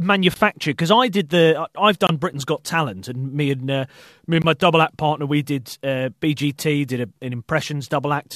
manufactured because I did the I've done Britain's Got Talent and me and uh, me and my double act partner we did uh, BGT did a, an impressions double act